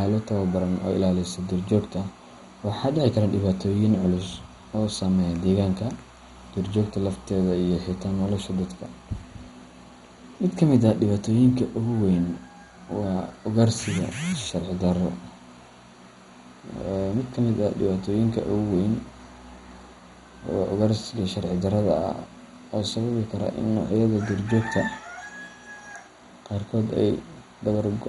tababaran oo ilaalisa duurjoogta, waxaa dhici kara dhibaatooyin culus oo saameeya deegaanka, duurjoogta lafteeda, iyo xitaa nolosha dadka. Mid ka mid ah dhibaatooyinka ugu weyn waa ugaarsiga sharci darrada ah, oo sababi kara in noocyada duurjoogta qaarkood ay dabar